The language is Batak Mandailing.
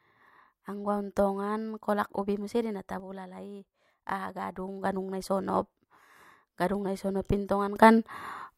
Anggo au tongan kolak ubi muse dei natabo ulala i, aha gadung gadung nai sonop, gadung nai sonop in tongan kan,